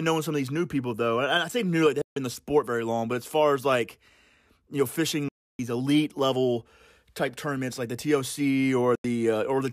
to know some of these new people though. And I say new, like they been in the sport very long, but as far as like you know, fishing these elite level type tournaments like the TOC or the uh, or the